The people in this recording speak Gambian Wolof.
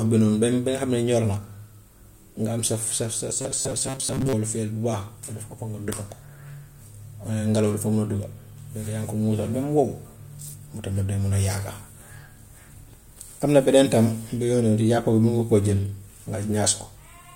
bi noonu ba mu ba nga xam ne ñor na nga am sa sa sa sa sa sa sa sa boolu fridge bu baax nga def ko nga dëppa ko, ngelaw du fa mun a dugga, fekk yaa ngi ko muusal ba mu wow moom tam daf dee mun a yàgga. Am na beneen tam bii yooyu noonu yàpp bi mun nga koo jël nga ñaas ko,